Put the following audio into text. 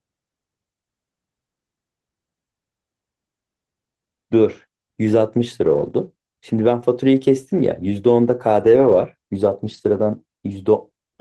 Dur, 160 lira oldu. Şimdi ben faturayı kestim ya. %10'da KDV var. 160 liradan yüzde